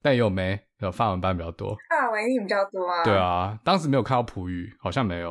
但也有没，有范文班比较多，范文也比较多啊。对啊，当时没有看到葡语，好像没有，